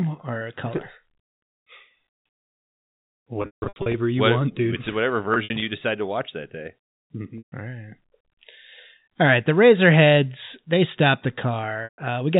or a color? whatever flavor you what, want, dude. It's whatever version you decide to watch that day. Mm-hmm. All right. All right, the Razorheads, they stop the car. Uh, we got